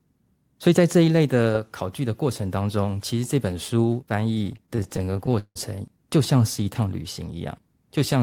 所以在这一类的考据的过程当中，其实这本书翻译的整个过程就像是一趟旅行一样，就像